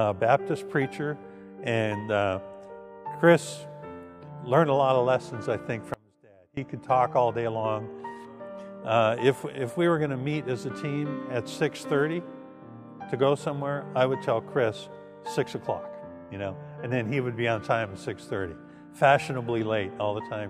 Baptist preacher, and uh, Chris learned a lot of lessons, I think, from He could talk all day long. Uh, if, if we were going to meet as a team at 6.30 to go somewhere, I would tell Chris 6 o'clock, you know, and then he would be on time at 6.30. Fashionably late all the time,